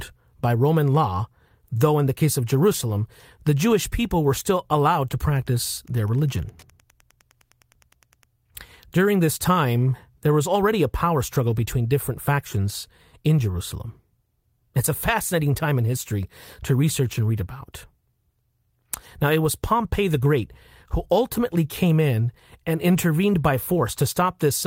by Roman law, though in the case of Jerusalem, the Jewish people were still allowed to practice their religion. During this time, there was already a power struggle between different factions in Jerusalem. It's a fascinating time in history to research and read about. Now, it was Pompey the Great who ultimately came in and intervened by force to stop this